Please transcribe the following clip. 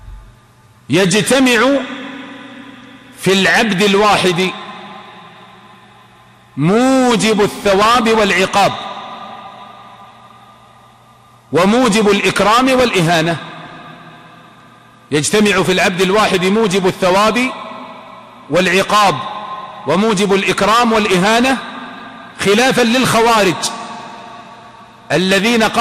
يجتمع في العبد الواحد موجب الثواب والعقاب وموجب الإكرام والإهانة يجتمع في العبد الواحد موجب الثواب والعقاب وموجب الإكرام والإهانة خلافا للخوارج الذين